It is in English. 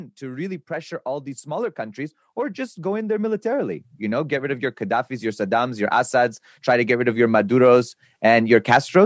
to really pressure all these smaller countries or just go in there militarily you know get rid of your gaddafis your saddams your assads try to get rid of your maduros and your castros